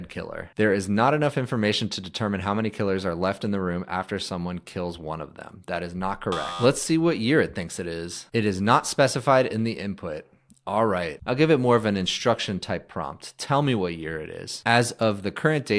killer. There is not enough information to determine how many killers are left in the room after someone kills one of them. That is not correct. Let's see what year it thinks it is. It is not specified in the input. All right, I'll give it more of an instruction type prompt. Tell me what year it is. As of the current date,